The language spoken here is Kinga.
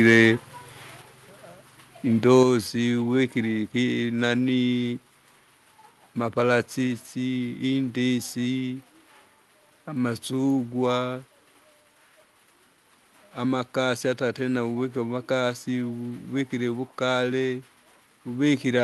uwikire, indosi, uwikire iki inanii, maparachichi, indisi, amasugwa, amakasi ata tena uwike amakasi, uwikire uwugale, uvikira,